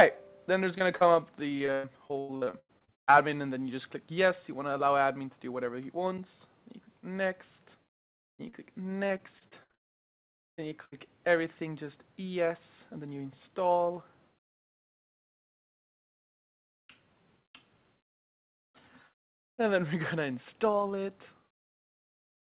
then there's gonna come up the um, whole uh, admin, and then you just click yes. You want to allow admin to do whatever he wants. You click next. you click next. Then you click everything, just yes, and then you install. And then we're gonna install it.